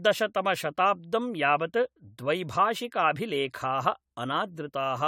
चतुर्दशतमशताब्दं यावत् द्वैभाषिकाभिलेखाः अनादृताः